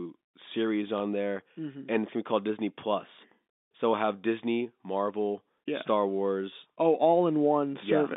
series on there, mm-hmm. and it's gonna be called Disney Plus. So we'll have Disney, Marvel, yeah. Star Wars. Oh, all in one service.